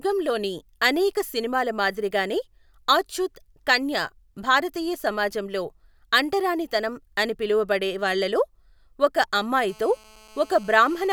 యుగంలోని అనేక సినిమాల మాదిరిగానే, అచ్చూత్ కన్య భారతీయ సమాజంలో అంటరానితనం అని పిలువబడే వాళ్లలో ఒక అమ్మాయితో ఒక బ్రాహ్మణ